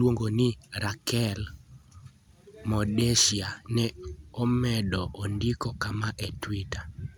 miluongo ni Rachel Mordecai ne omedo ondiko kama e Twitter: